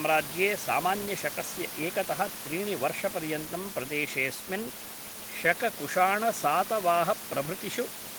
सामान्यशकस्य एकतः त्रीणिवर्षपर्यन्तं प्रदेशेस्मिन् शककुशाणसातवाहप्रभृतिषु